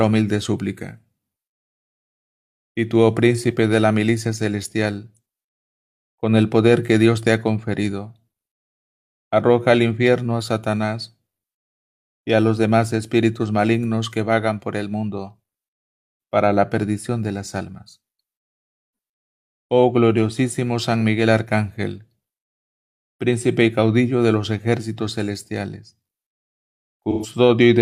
humilde súplica. Y tú, oh príncipe de la milicia celestial, con el poder que Dios te ha conferido. Arroja al infierno a Satanás y a los demás espíritus malignos que vagan por el mundo para la perdición de las almas. Oh gloriosísimo San Miguel Arcángel, príncipe y caudillo de los ejércitos celestiales, custodio y